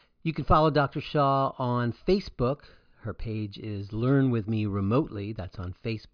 You can follow Dr. Shaw on Facebook. Her page is Learn With Me Remotely. That's on Facebook.